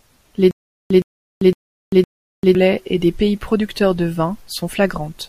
Les Vinmonopolet et des pays producteurs de vins sont flagrantes.